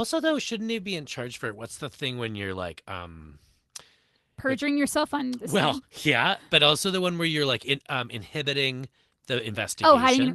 Also, though, shouldn't he be in charge for what's the thing when you're like, um, perjuring like, yourself on this well yeah but also the one where you're like in, um, inhibiting the investigation oh hiding